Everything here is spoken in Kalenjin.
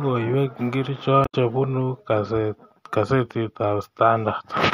logoywek ngircho chebunu kasetitab standart